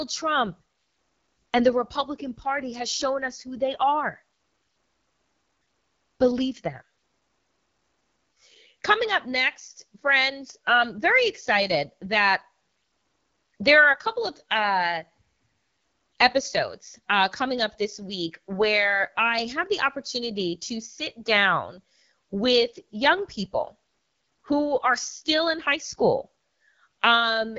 Trump and the Republican Party has shown us who they are. Believe them. Coming up next, friends, I'm um, very excited that there are a couple of uh, episodes uh, coming up this week where I have the opportunity to sit down with young people who are still in high school, um,